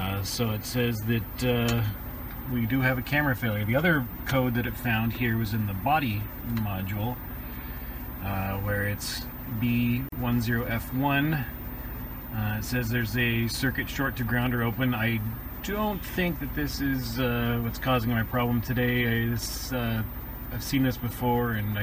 Uh, so it says that uh, we do have a camera failure. The other code that it found here was in the body module uh, where it's B10F1. Uh, it says there's a circuit short to ground or open. I don't think that this is uh, what's causing my problem today. I, this, uh, I've seen this before and